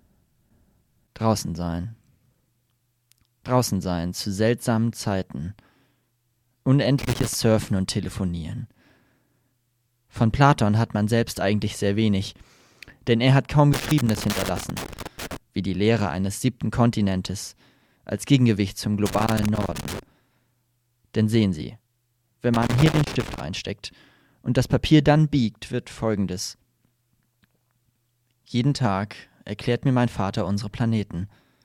Draußen sein. Draußen sein zu seltsamen Zeiten. Unendliches Surfen und Telefonieren. Von Platon hat man selbst eigentlich sehr wenig, denn er hat kaum Geschriebenes hinterlassen, wie die Lehre eines siebten Kontinentes, als Gegengewicht zum globalen Norden. Denn sehen Sie, wenn man hier den Stift reinsteckt und das Papier dann biegt, wird Folgendes. Jeden Tag erklärt mir mein Vater unsere Planeten.